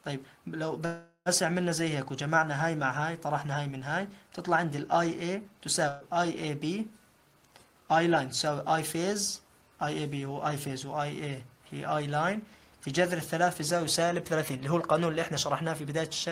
طيب لو بس عملنا زي هيك وجمعنا هاي مع هاي طرحنا هاي من هاي بتطلع عندي الاي اي تساوي اي اي بي اي لاين تساوي اي فيز اي اي بي هو اي فيز واي اي هي اي لاين في جذر الثلاث في زاوية سالب 30 اللي هو القانون اللي احنا شرحناه في بداية الشرح